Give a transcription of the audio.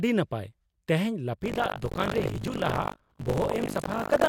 ᱱᱟᱯᱟᱭ! ᱛᱮᱦᱮᱧ ᱞᱟᱹᱯᱤᱫᱼᱟᱜ ᱫᱳᱠᱟᱱ ᱨᱮ ᱦᱤᱡᱩᱜ ᱞᱟᱦᱟ ᱵᱚᱦᱚᱜᱮᱢ ᱥᱟᱯᱷᱟ ᱟᱠᱟᱫᱟ